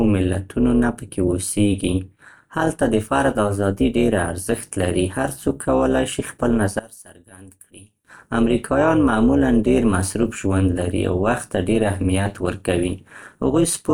او ملتونو نه پکې اوسېږي. هلته د فرد آزادي ډېره ارزښت لري، هر څوک کولای شي خپل نظر څرګند کړي. امریکايان معمولاً ډېر مصروف ژوند لري او وخت ته ډېر اهمیت ورکوي. هغوی